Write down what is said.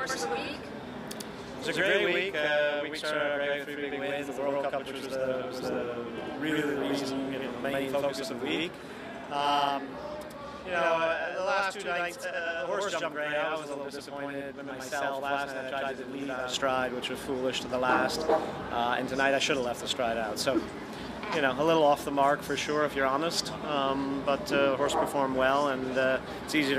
of the week, it was a great week. Uh, week started out great with three big wins. The World Cup, which was the was the really the reason, you know, main focus of the week. Um, you know, uh, uh, the last two nights, uh, uh, the horse jumped great. I was a little disappointed in myself. Last night I tried to leave out a stride, which was foolish to the last. Uh, and tonight I should have left the stride out. So, you know, a little off the mark for sure, if you're honest. Um, but the uh, horse performed well, and it's easier